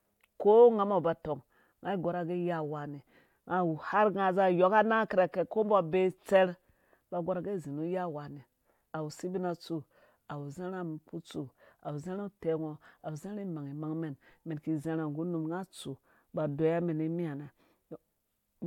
Ko ngamɔ ba tong ai gorha agɛ iya wani harnaga za yoka anang kirhake kombo bee tsɛrh mbɔ gorh agɛ zi ni iya wani awu sebina tsu awu zharha mum ku tsu awu zharhu utɛ ngɔ awu zharhi mangmang mɛn men ki zharha nggu num nga atsu mbɔ deyiwa mɛn nimiha nɛ